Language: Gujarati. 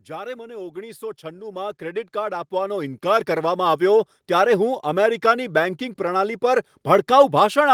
જ્યારે મને ઓગણીસસો છન્નુમાં ક્રેડિટ કાર્ડ આપવાનો ઇનકાર કરવામાં આવ્યો ત્યારે હું અમેરિકાની બેંકિંગ પ્રણાલી પર ભડકાઉ ભાષણ